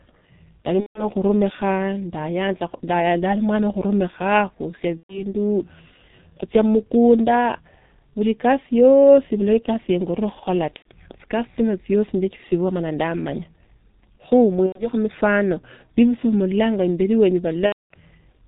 Nali khurumikha ndayanza kho nda ndali mwana we khurumika kha khuosya vindu, khuchia mumukunda buli kasi yosi bulao ikasi ye korwa khukola chikasi chino chyosi ndechikibiswa na ndamanya. Khe muikye mfano, bebusi be mulolanga imbeli wowo bulayi